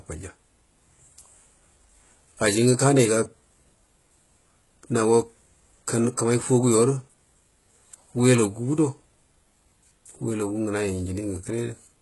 akulya ajingu lanaiga nago kamai gogu yo ru wailaga gudo wailogo uganai iyilingə kuno